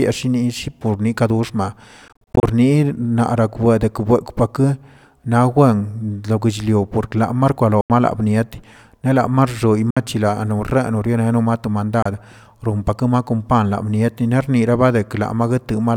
kachebieꞌshinish por nikadoxmaꞌa por nir narakwe nakebekwpake naꞌ wen loguell lio lamarkwalo malabniet nela maxxoo machila norra noriereno matomandad rompakemako kon pan lamiet dii nietrniraba deklam